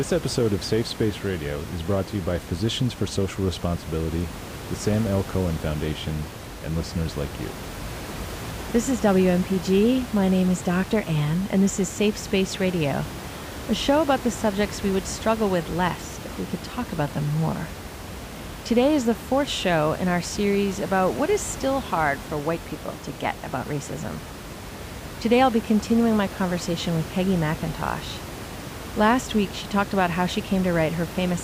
This episode of Safe Space Radio is brought to you by Physicians for Social Responsibility, the Sam L. Cohen Foundation, and listeners like you. This is WMPG. My name is Dr. Anne, and this is Safe Space Radio, a show about the subjects we would struggle with less if we could talk about them more. Today is the fourth show in our series about what is still hard for white people to get about racism. Today I'll be continuing my conversation with Peggy McIntosh. Last week, she talked about how she came to write her famous